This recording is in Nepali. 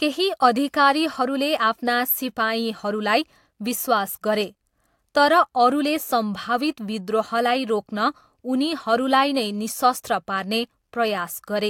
केही अधिकारीहरूले आफ्ना सिपाहीहरूलाई विश्वास गरे, तर अरूले सम्भावित विद्रोहलाई रोक्न उनीहरूलाई नै निशस्त्र पार्ने प्रयास गरे।